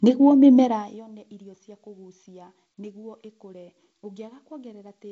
nĩguo mĩmera yone irio cia kũgucia niguo ĩkũre, ũngĩaga kuongerera